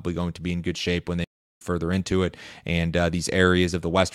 going to be in good shape when they further into it. And uh, these areas of the Western